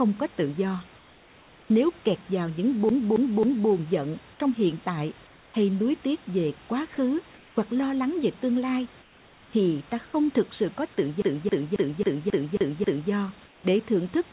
có tự do nếu kẹt vào những buồn giận trong hiện tại hay nuối tiếc về quá khứ hoặc lo lắng về tương lai thì ta không thực sự có tự do để thưởng thức